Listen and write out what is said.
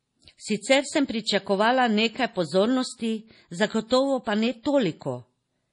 Sicer sem pričakovala nekaj pozornosti, zagotovo pa ne toliko!